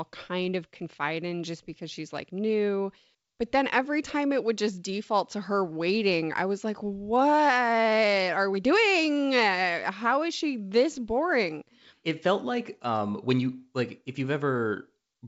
kind of confide in just because she's like new. But then every time it would just default to her waiting, I was like, what are we doing? How is she this boring? It felt like um, when you, like, if you've ever